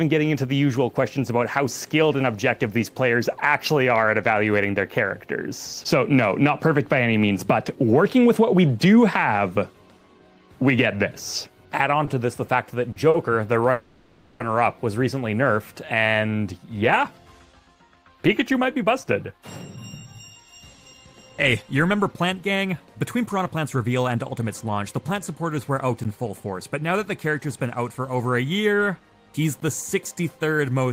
even getting into the usual questions about how skilled and objective these players actually are at evaluating their characters. So no, not perfect by any means, but working with what we do have, we get this. Add on to this the fact that Joker, the runner-up, was recently nerfed, and yeah, Pikachu might be busted. Hey, you remember Plant Gang? Between Piranha Plant's reveal and Ultimate's launch, the plant supporters were out in full force, but now that the character's been out for over a year, he's the 63rd most